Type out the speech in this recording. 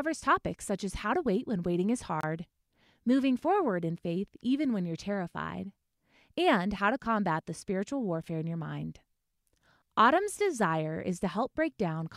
covers topics such as how to wait when waiting is hard, moving forward in faith even when you're terrified, and how to combat the spiritual warfare in your mind. Autumn's desire is to help break down